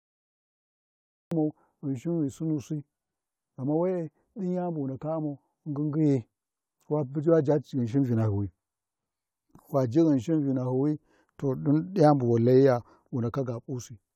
Ummau, Ghinshin ghi Sinusi ghama we-e din yani bu wu ndaka ummau ngingiyi pu'ci wa zha Ghinsin vina hyuwi, wa zhi Ghinsin vinahyiwi to ɗin yani bu layiya wu ndaka ga p’usi